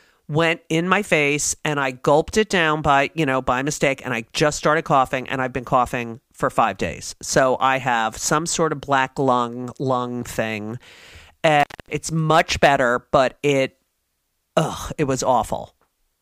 went in my face and I gulped it down by, you know, by mistake. And I just started coughing and I've been coughing for five days. So I have some sort of black lung, lung thing. And it's much better, but it, ugh, it was awful.